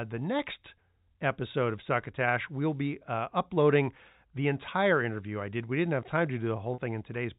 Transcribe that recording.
the next episode of Succotash, we'll be uh, uploading the entire interview I did. We didn't have time to do the whole thing in today's